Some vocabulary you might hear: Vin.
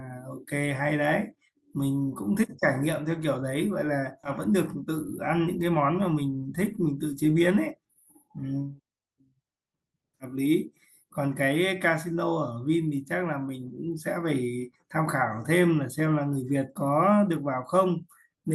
ok hay đấy. Mình cũng thích trải nghiệm theo kiểu đấy gọi là mà vẫn được tự ăn những cái món mà mình thích mình tự chế biến ấy. Ừ. hợp lý còn cái casino ở Vin thì chắc là mình cũng sẽ phải tham khảo thêm là xem là người Việt có được vào không nếu